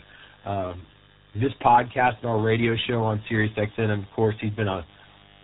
uh, this podcast and our radio show on SiriusXM. Of course, he's been a